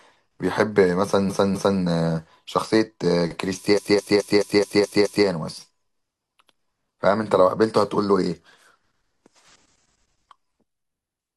بيحب مثلا آه، شخصية آه، كريستيانو مثلا فاهم أنت لو قابلته هتقول له إيه؟